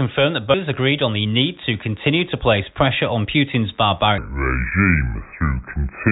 confirmed that both leaders agreed on the need to continue to place pressure on Putin's barbaric regime through